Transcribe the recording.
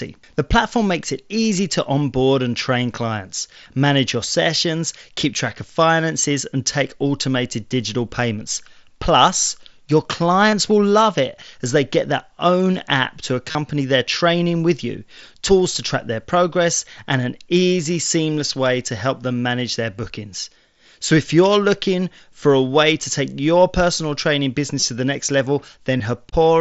The platform makes it easy to onboard and train clients, manage your sessions, keep track of finances, and take automated digital payments. Plus, your clients will love it as they get their own app to accompany their training with you, tools to track their progress, and an easy, seamless way to help them manage their bookings. So if you're looking for a way to take your personal training business to the next level, then Hapori